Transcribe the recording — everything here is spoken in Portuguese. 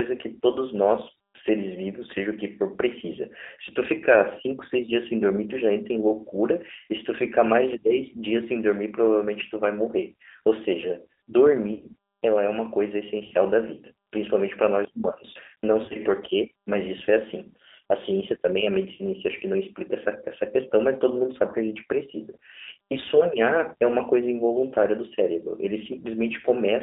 coisa que todos nós, seres vivos, seja o que for, precisa. Se tu ficar cinco, seis dias sem dormir, tu já entra em loucura, e se tu ficar mais de 10 dias sem dormir, provavelmente tu vai morrer. Ou seja, dormir, ela é uma coisa essencial da vida, principalmente para nós humanos. Não sei por quê, mas isso é assim. A ciência também, a medicina em si, acho que não explica essa, essa questão, mas todo mundo sabe que a gente precisa. E sonhar é uma coisa involuntária do cérebro. Ele simplesmente começa